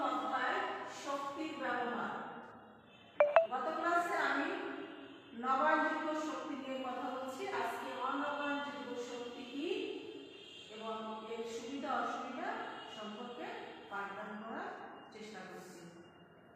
সুবিধা অসুবিধা সম্পর্কে পাঠদান করার চেষ্টা করছি